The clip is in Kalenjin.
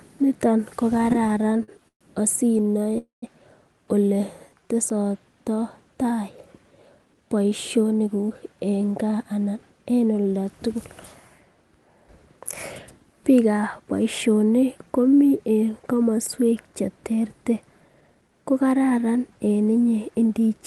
Niton ko kararan asinoe ole testoito tai boisionikuk en gaa anan en olda tugul. Biik ab boisionik komi en komoswek che terter. Ko kararan en inye indichikil